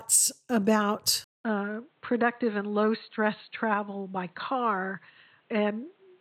about uh, productive and low stress travel by car and